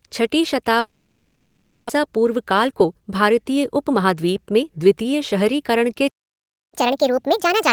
छठी शताब्दी ईसा पूर्व काल को भारतीय उपमहाद्वीप में द्वितीय शहरीकरण के चरण के रूप में जाना जाता